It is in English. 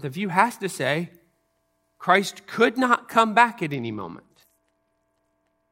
the view has to say, Christ could not come back at any moment.